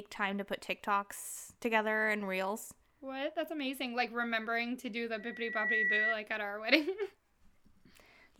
time to put TikToks together and reels. What? That's amazing. Like remembering to do the bippity boppity boo like at our wedding.